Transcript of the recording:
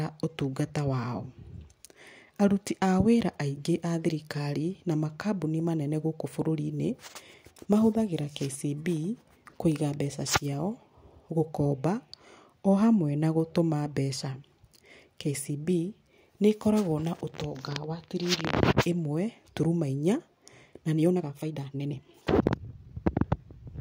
ũtungata wao. Aruti a wĩra aingĩ a thirikari na makambuni manene gũkũ bũrũriinĩ mahũthagĩra KCB kũiga mbeca ciao gũkoba o hamwe na gũtũma mbeca, KCB nĩ ĩkoragwo na ũtonga wa tiririoni ĩmwe turuma inya na nĩyonaga baita nene.